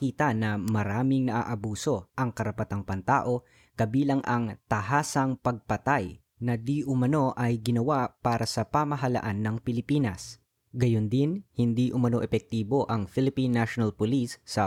na maraming naaabuso ang karapatang pantao kabilang ang tahasang pagpatay na di umano ay ginawa para sa pamahalaan ng Pilipinas. Gayon din, hindi umano epektibo ang Philippine National Police sa